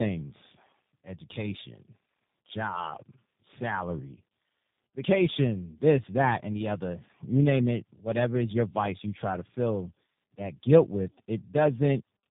things education, job, salary, vacation, this, that, and the other. You name it, whatever is your vice you try to fill that guilt with, it doesn't